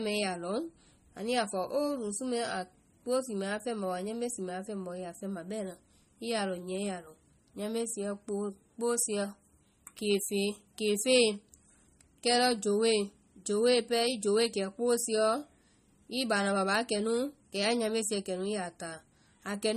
fɛmae i ya lɔŋ, anu ya fɔ oo musu mɛɛ a kpoosi mɛ wa fɛma oo, a nyambesi mɛɛ wa fɛma oo, i ya fɛma bɛɛ i yaa lɔ nyia i yaa lɔŋ. nyambe siɛ, kpo-kpoosiɛ, kefee, kéefee, kɛ lɔ jowoe, jowoe pɛɛ, i jowoe kɛ kpoosiɛ yɔ, i báana bábáa kɛ nu, kɛ ya nyambe siɛ kɛ nu i yaa táa. A kɛnu